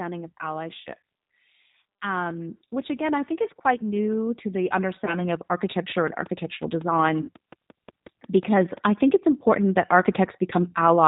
of allyship um, which again I think is quite new to the understanding of architecture and architectural design, because I think it's important that architects become